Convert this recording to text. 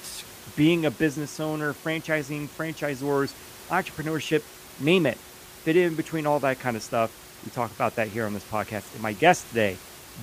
being a business owner, franchising, franchisors, entrepreneurship, name it, fit in between all that kind of stuff. We talk about that here on this podcast. And my guest today,